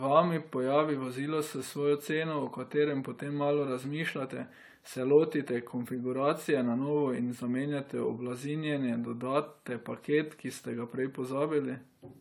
vami pojavi vozilo s svojo ceno, o katerem potem malo razmišljate, se lotite konfiguracije na novo in zamenjate oblazinjenje, dodate paket, ki ste ga prej pozabili ...